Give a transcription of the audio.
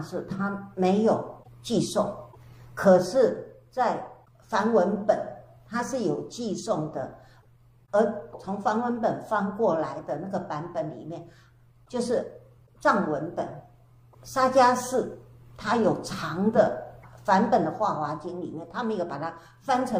师他没有寄送，可是，在梵文本它是有寄送的，而从梵文本翻过来的那个版本里面，就是藏文本，沙迦寺它有长的梵本的《华华经》里面，他没有把它翻成